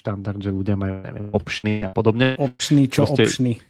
štandard, že ľudia majú, neviem, opčný a podobne. Obšný, čo Proste, opčný?